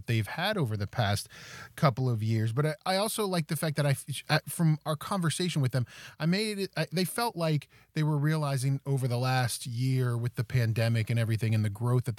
they've had over the past couple of years. But I, I also like the fact that I, from our conversation with them, I made it, I, they felt like they were realizing over the last year with the pandemic and everything and the growth that